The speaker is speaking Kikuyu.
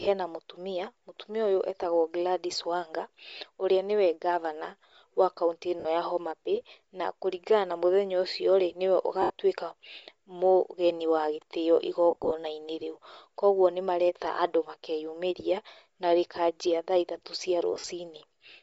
hena mũtumia, mũtumia ũyũ etagwo Gladys Wanga ũrĩa nĩwe governor wa county ĩno ya Homa Bay, na kũringana na mũthenya ũcio-rĩ, nĩwe ũgatuĩka mũgeni wa gitĩo igongona-inĩ rĩu. koguo nĩ marenda andũ makeyumĩria na rĩkanjia tha ithatũ cia rũcinĩ.